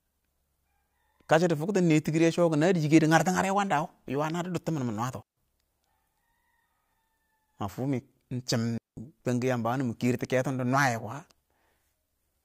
kəshɪ dɪ fɔktɔ ɪng yɪnɪ tɪkɪr yɛ shɔ kɔ nəddɪ yɪkɛ dɪ nagər tʊ wəndə wɔ yuʊwə nə dɪttɪn mɪn mʊ nwatɔ, mə fʊ mɪ ɪng chɪm fəng kʊwɪ yəmbə wʊnʊ mɪ kɛrɪtʊ kɛtɔ wʊnʊ dɪ nwə yɛ kʊwə?